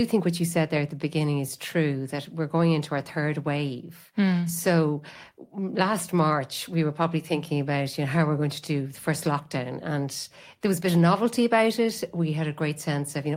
think what you said there at the beginning is true that we're going into our third wave. Mm. So last March we were probably thinking about you know how we're going to do the first lockdown, and there was a bit of novelty about it. We had a great sense of you know